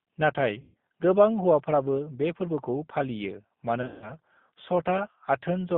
नाथाय, गोबां हौवाफ्राबो बे फोरबोखौ फालियो मानोना छठआ आथोन-जर'खा